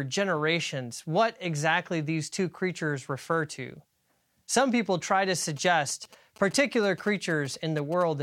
generations what exactly these two creatures refer to. Some people try to suggest particular creatures in the world